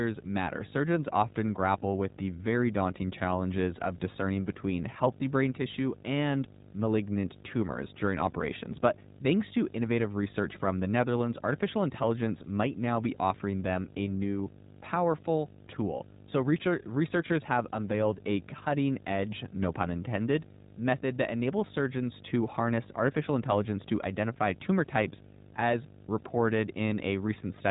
matter. Surgeons often grapple with the very daunting challenges of discerning between healthy brain tissue and malignant tumors during operations. But thanks to innovative research from the Netherlands, artificial intelligence might now be offering them a new powerful tool. So researchers have unveiled a cutting edge, no pun intended, method that enables surgeons to harness artificial intelligence to identify tumor types as reported in a recent study